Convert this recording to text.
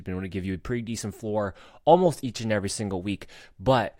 been able to give you a pretty decent floor almost each and every single week. But